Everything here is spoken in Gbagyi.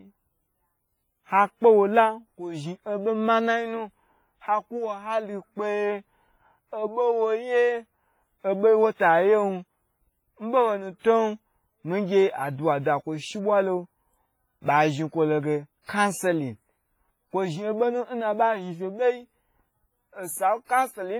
hakpewola kwozhin manayinu, hakuwa hali kpeye obowoye obowotayen nbohonu to aduwa da kwo shibwa lo ba yi kwo ge canselin, kwo zhin obonu nnaba zhin fe be yo nsa n canseliyi